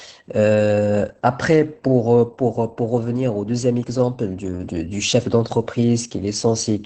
Euh, après, pour, euh, pour, pour revenir au deuxième exemple du, du, du chef d'entreprise qui est censé et